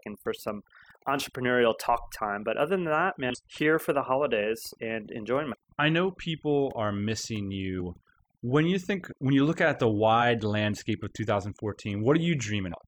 looking for some entrepreneurial talk time. But other than that, man, just here for the holidays and enjoying I know people are missing you. When you think, when you look at the wide landscape of 2014, what are you dreaming about?